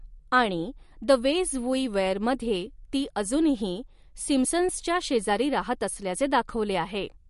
आणि 'the ways we वेअर'मध्ये ती अजूनही सिम्प्संसच्या शेजारी राहत असल्याचे दाखवले आहे.